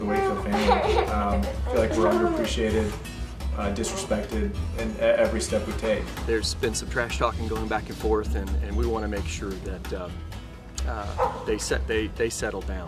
the Wakefield family. Um, I feel like we're underappreciated. Uh, disrespected in every step we take. There's been some trash talking going back and forth, and, and we want to make sure that uh, uh, they set they they settle down.